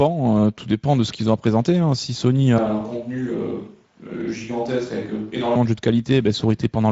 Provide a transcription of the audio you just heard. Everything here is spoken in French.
dépend, tout dépend de ce qu'ils ont à présenter. Hein. Si Sony a un contenu euh, gigantesque avec euh, énormément de jeux de qualité, ben, ça aurait été pendant